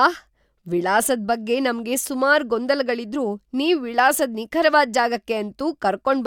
ವಿಳಾಸದ್ ಬಗ್ಗೆ ನಮ್ಗೆ ಸುಮಾರ್ ಗೊಂದಲಗಳಿದ್ರೂ ನೀವು ವಿಳಾಸದ್ ನಿಖರವಾದ್‌ ಜಾಗಕ್ಕೆ ಅಂತೂ ಕರ್ಕೊಂಡ್‌